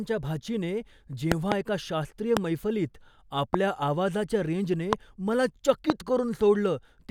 भाचीने जेव्हा एका शास्त्रीय मैफलीत आपल्या आवाजाच्या रेंजने मला चकित करून सोडलं